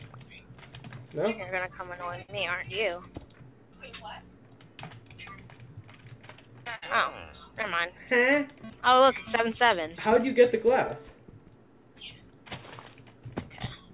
No? You're gonna come annoy me, aren't you? Wait, what? Oh, never mind. Huh? Oh, look, it's 7 7. How'd you get the glass?